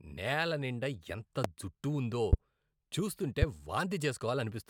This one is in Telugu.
నేల నిండా ఎంత జుట్టు ఉందో. చూస్తుంటే వాంతి చేస్కోవాలనిపిస్తోంది.